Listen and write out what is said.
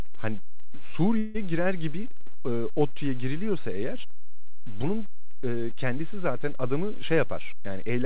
hani Suriye'ye girer gibi e, ODTÜ'ye giriliyorsa eğer bunun e, kendisi zaten adamı şey yapar. Yani eylem